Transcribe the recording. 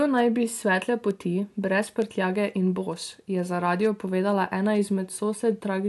naj bi svetle poti, brez prtljage in bos, je za radio povedala ena izmed sosed